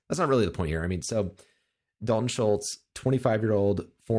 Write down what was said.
that's not really the point here. I mean, so Dalton Schultz, 25 year old former